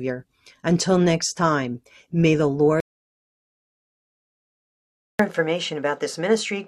Until next time, may the Lord information about this ministry,